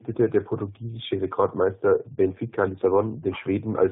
verpflichtete der portugiesische Rekordmeister Benfica Lissabon den Schweden als